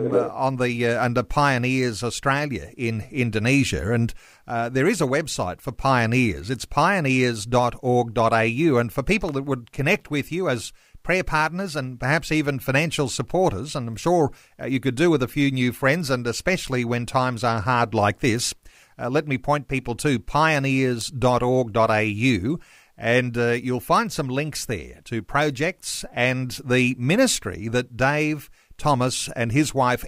uh, on the uh, under Pioneers Australia in Indonesia, and uh, there is a website for pioneers. It's pioneers.org.au, and for people that would connect with you as prayer partners and perhaps even financial supporters, and I'm sure you could do with a few new friends, and especially when times are hard like this. let me point people to pioneers.org.au and uh, you'll find some links there to projects and the ministry that Dave Thomas and his wife